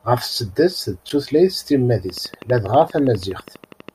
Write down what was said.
ɣef tseddast d tutlayt s timmad-is, ladɣa tamaziɣt?